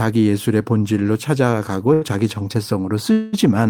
자기 예술의 본질로 찾아가고 자기 정체성으로 쓰지만